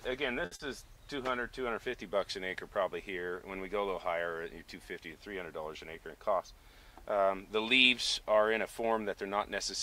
again, this is 200 250 bucks an acre probably here when we go a little higher at uh, 250 to 300 dollars an acre in cost um, the leaves are in a form that they're not